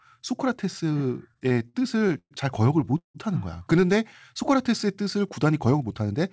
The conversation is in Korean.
소크라테스의 뜻을 잘 거역을 못하는 거야. 그런데 소크라테스의 뜻을 구단이 거역을 못하는데